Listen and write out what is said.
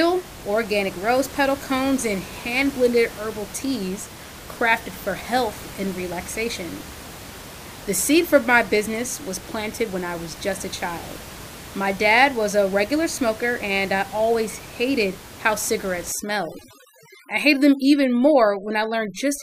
organic rose petal cones and hand blended herbal teas crafted for health and relaxation. The seed for my business was planted when I was just a child. My dad was a regular smoker, and I always hated how cigarettes smelled. I hated them even more when I learned just